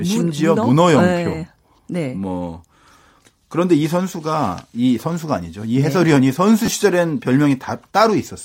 심지어 문어, 문어 영표, 네. 네. 뭐 그런데 이 선수가 이 선수가 아니죠. 이 네. 해설위원이 네. 선수 시절엔 별명이 다, 따로 있었어요.